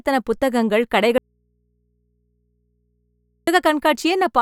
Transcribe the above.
எத்தன புத்தகங்கள், கடைகள் புத்தக கண்காட்சியை நா